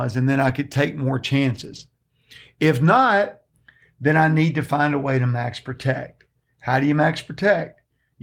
was, and then I could take more chances. If not, then I need to find a way to max protect. How do you max protect?